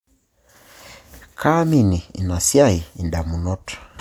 Kaimini ina siai indamunot